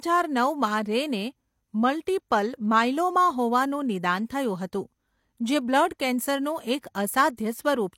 હજાર નવમાં, Rene multiple myeloma હોવાનું નિદાન થયું હતું, જે બ્લડ કેન્સરનું એક અસાધ્ય સ્વરૂપ